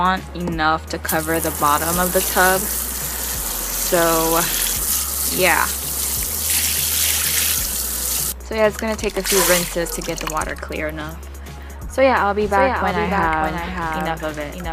want enough to cover the bottom of the tub. So yeah. So yeah, it's gonna take a few rinses to get the water clear enough. So yeah, I'll be back when I have enough of it